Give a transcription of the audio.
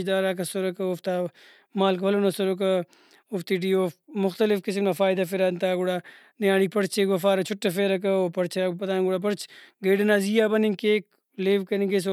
میژداراک اسرکہ اوفتا مالک بھلن اسرکہ اوفتے ٹی اوفک مختلف قسم نا فائدہ ہرفیرہ آن تا گڑا نیاڑی پڑچے گوافارہ چٹفیرکہ اوپڑچا پدان گڑا پڑچ گیڈ ئنا زیہا بننگ کیک لیو کننگ کیسہ